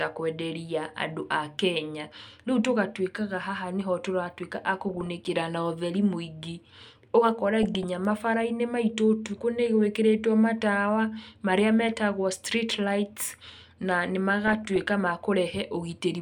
kwenderia andũ a Kenya. Rĩũ tũgatuĩkaga haha nĩho tũratuĩka a kũgunĩkĩra na ũtheri mũingĩ, ũgakora nginya mabarabara maitũ ũtukũ nĩ tũĩkĩrĩte matawa, marĩa metagwo street lights, nĩ magatuĩka makũrehe ũgitĩri